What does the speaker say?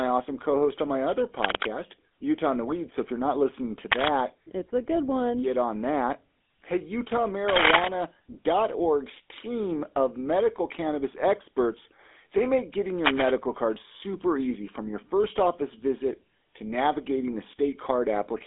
awesome co-host on my other podcast, Utah in the Weeds. So if you're not listening to that, it's a good one. Get on that. Hey, UtahMarijuana.org's team of medical cannabis experts, they make getting your medical card super easy from your first office visit to navigating the state card application